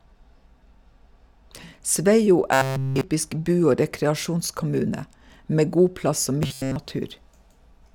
Sveio er ein typisk bu- og rekreasjonskommune med god plass og mykje natur.